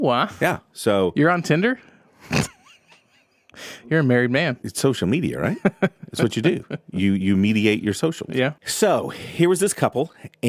wow. Yeah. So you're on Tinder? You're a married man. It's social media, right? That's what you do. You you mediate your social. Yeah. So here was this couple,